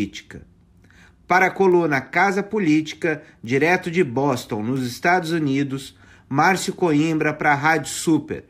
política. Para a coluna Casa Política, direto de Boston, nos Estados Unidos, Márcio Coimbra para a Rádio Super.